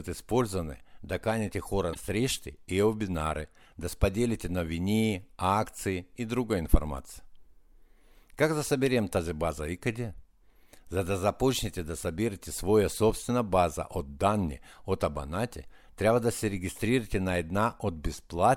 использованы да канете хора срещи и вебинари, да споделите новини, акции и друга информация. Как засоберем тази база и къде? За да започнете да събирате своя а, собствена база от данни от абонати, трябва да се регистрирате на една от безплатните